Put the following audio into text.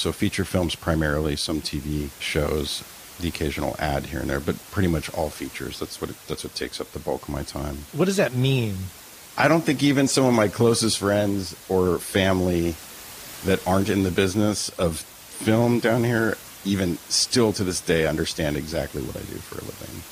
so feature films primarily, some TV shows, the occasional ad here and there, but pretty much all features. That's what it, that's what takes up the bulk of my time. What does that mean? I don't think even some of my closest friends or family that aren't in the business of film down here even still to this day understand exactly what I do for a living.